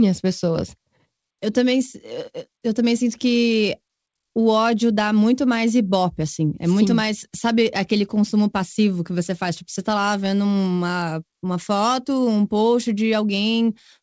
as pessoas. Eu também, eu também sinto que o ódio dá muito mais ibope, assim. É Sim. muito mais. Sabe aquele consumo passivo que você faz? Tipo, você tá lá vendo uma, uma foto, um post de alguém